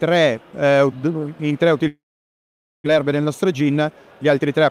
tre, eh, in tre utilizziamo le erbe del nostro gin, gli altri tre